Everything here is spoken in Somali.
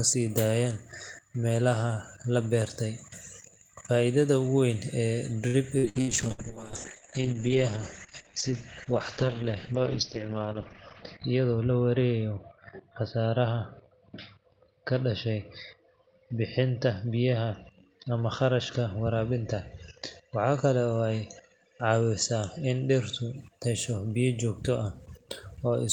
sii daaya meelaha la beero. Faa’iidada ugu weyn ee drip irrigation waa in biyaha si waxtar leh loo isticmaalo, iyadoo la yareynayo khasaaraha ka dhasha bixinta biyaha ama qarashka biyaha. Waxay kaloo ka caawisaa in dhirtu hesho biyo joogto ah oo